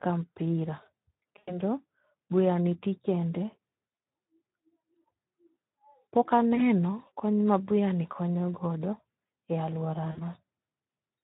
mpira kendo buyani ti kende. Pok aneno kony ma buyani konyo godo e aluora na.